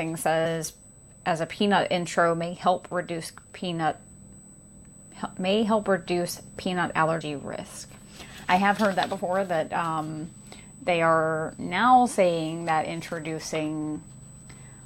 thing says, as a peanut intro may help reduce peanut may help reduce peanut allergy risk. I have heard that before that um, they are now saying that introducing